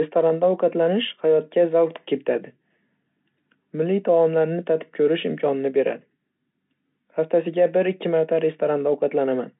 Restoranda ovqatlanish hayotga zavq kiritadi. Milliy taomlarni tatib ko‘rish imkonini beradi. Haftasiga bir-ikki marta restoranda ovqatlanaman.